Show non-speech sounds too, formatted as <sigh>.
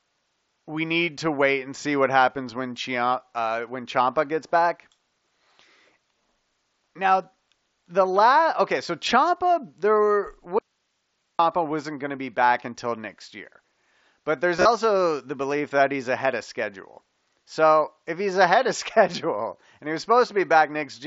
we need to wait and see what happens when Chia- uh, when Ciampa gets back now, the last okay, so Ciampa, there were, was Ciampa wasn't going to be back until next year, but there's also the belief that he's ahead of schedule. So if he's ahead of <laughs> schedule and he was supposed to be back next